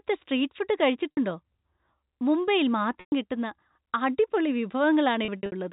Street food കഴിച്ചിട്ടുണ്ടോ? മുംബൈയിൽ മാത്രം കിട്ടുന്ന അടിപൊളി വിഭവങ്ങളാണ് ഇവിടെ ഉള്ളത്.